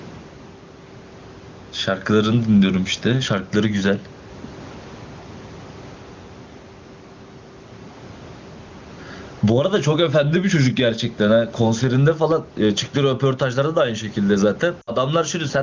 Şarkılarını dinliyorum işte. Şarkıları güzel. Bu arada çok efendi bir çocuk gerçekten. Ha. Konserinde falan e, çıktığı röportajlarda da aynı şekilde zaten. Adamlar şimdi sen